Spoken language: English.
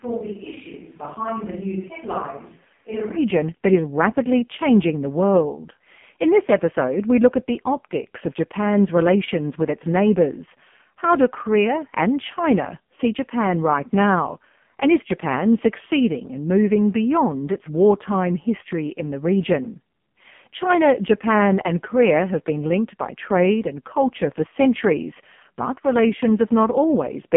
the issues behind the news headlines in a region that is rapidly changing the world. In this episode, we look at the optics of Japan's relations with its neighbours. How do Korea and China see Japan right now? And is Japan succeeding in moving beyond its wartime history in the region? China, Japan, and Korea have been linked by trade and culture for centuries, but relations have not always